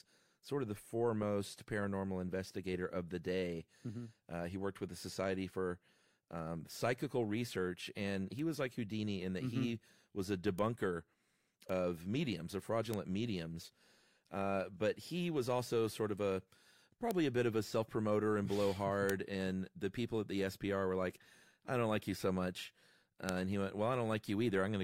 sort of the foremost paranormal investigator of the day. Mm-hmm. Uh, he worked with the Society for um, Psychical Research, and he was like Houdini in that mm-hmm. he was a debunker of mediums, of fraudulent mediums. Uh, but he was also sort of a probably a bit of a self promoter and blowhard, and the people at the SPR were like, "I don't like you so much." Uh, and he went, Well, I don't like you either. I'm going to